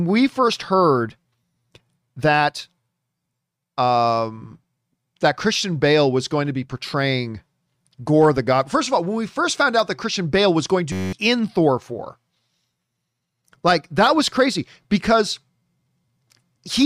we first heard that um, that Christian Bale was going to be portraying Gorr the God. First of all, when we first found out that Christian Bale was going to in Thor 4, like that was crazy because he